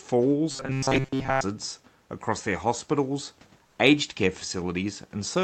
falls and safety hazards across their hospitals, aged care facilities, and